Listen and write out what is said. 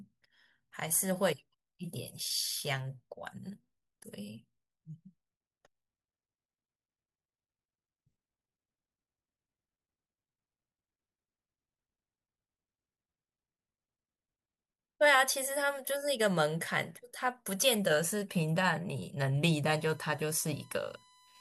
还是会有一点相关。对，对啊，其实他们就是一个门槛，就他不见得是平淡你能力，但就他就是一个